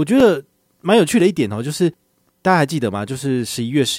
觉得蛮有趣的一点哦，就是大家还记得吗？就是十一月十